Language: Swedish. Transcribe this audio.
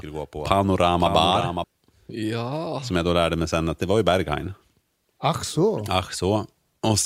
skulle gå på Panorama Bar. Ja. Som jag då lärde mig sen att det var i Berghain. Ach så. Ach så. Och